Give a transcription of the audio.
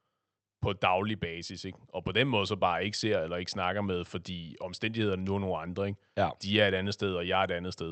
på daglig basis, ikke? og på den måde så bare ikke ser eller ikke snakker med, fordi omstændighederne nu er nogle andre. Ikke? Ja. De er et andet sted, og jeg er et andet sted,